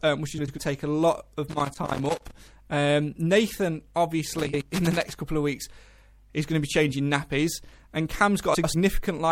um, which is going to take a lot of my time up. Um, Nathan, obviously, in the next couple of weeks, He's going to be changing nappies. And Cam's got a significant life